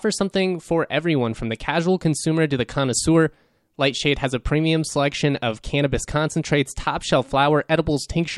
something for everyone from the casual consumer to the connoisseur. Lightshade has a premium selection of cannabis concentrates, top shelf flower, edibles, tinctures,